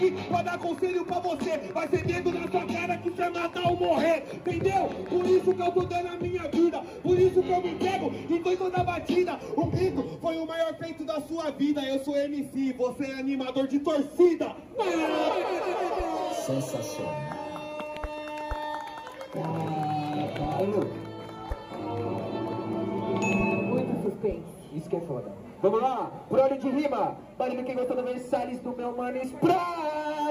pra dar conselho pra você Vai ser dedo na sua cara que você matar ou morrer Entendeu? Por isso que eu tô dando a minha vida Por isso que eu me entrego e tô em toda batida Um grito foi o maior feito da sua vida. Eu sou MC, você é animador de torcida. Sensacional. Muito suspense. Isso que é foda. Vamos lá, brolho de rima. Barulho quem gostou do Versalhes do meu mano Sprats.